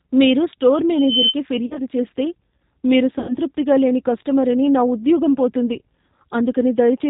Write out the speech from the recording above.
మీరు స్టోర్ మేనేజర్కి ఫిర్యాదు చేస్తే, మీరు సంతృప్తిగా లేని కస్టమర్ అని నా ఉద్యోగం పోతుంది, అందుకని దయచేసి